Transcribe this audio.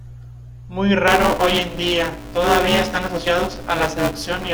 Muy raro hoy en día, todavía están asociados a la seducción y